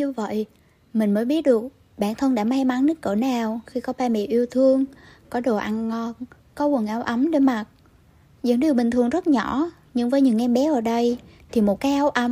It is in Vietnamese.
như vậy mình mới biết được bản thân đã may mắn đến cỡ nào khi có ba mẹ yêu thương có đồ ăn ngon có quần áo ấm để mặc những điều bình thường rất nhỏ nhưng với những em bé ở đây thì một cái áo ấm